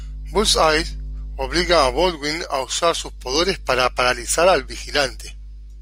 Bullseye obliga a Baldwin a usar sus poderes para paralizar al vigilante.